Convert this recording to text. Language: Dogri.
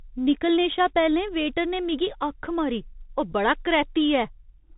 निकलने शा पैह्लें वेटर ने मिगी अक्ख मारी । ओह् बड़ा करैह्ती ऐ।